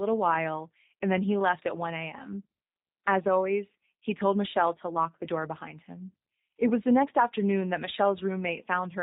little while, and then he left at 1 a.m. As always, he told Michelle to lock the door behind him. It was the next afternoon that Michelle's roommate found her